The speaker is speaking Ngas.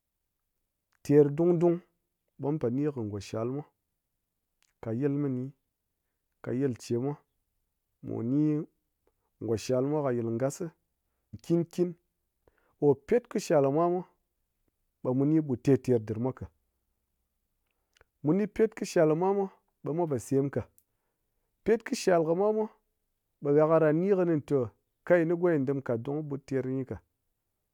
Ter dung dung ɓe mupo ni kɨ ngo shal mwa ka yil mini ka yil chemwa, muni ngo shalmwa kɨ yil ngas nkin nkin ko pet kɨ shal kɨmwa mwa ɓe mu̱ni ɓut ter ter ɗirmwa ka, muni pet kɨ shal kɨmwa mwa ɓe mwa po semka, pet kɨ shal kɨmwa mwa ɓe ha karan ni kini te kai ni ngogyi dim kat dung kɨ ɓet ter gyi ka,